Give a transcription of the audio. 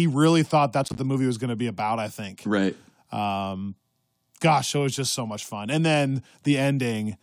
really thought that's what the movie was going to be about, I think. Right. Um, gosh, it was just so much fun. And then the ending.